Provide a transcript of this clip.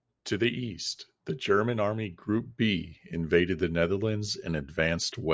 To the east, the German Army Group B invaded the Netherlands and advanced